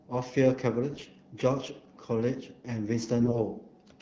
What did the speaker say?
Orfeur Cavenagh George Collyer and Winston Oh